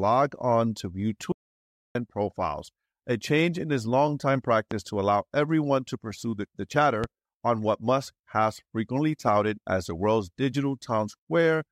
log on to view tweets and profiles, a change in his longtime practice to allow everyone to pursue the, the chatter on what Musk has frequently touted as the world's digital town square